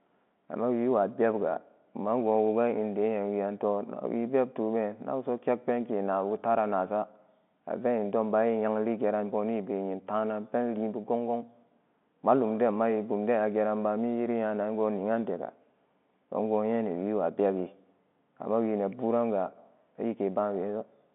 amma wiwa bebga buman go wugan inde nyem wiyanto wi bebtube nakso kek penke naabu tura naasa ave in domba e yengli geran boni ebe intanan penlibu gong gong malum denma a bumden a mi nyiri nyanan go ningan dega dongo nyene wiwa bebi amma wi neburanga eke baweso